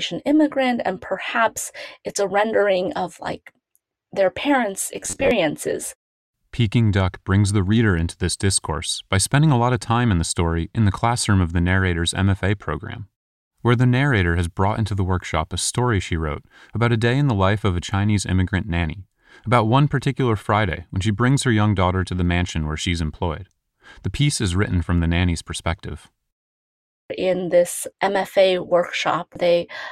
immigrant and perhaps it's a rendering of like their parents' experiences. Peking Duck brings the reader into this discourse by spending a lot of time in the story in the classroom of the narrator's MFA program, where the narrator has brought into the workshop a story she wrote about a day in the life of a Chinese immigrant nanny, about one particular Friday when she brings her young daughter to the mansion where she's employed. The piece is written from the nanny's perspective in this MFA workshop, they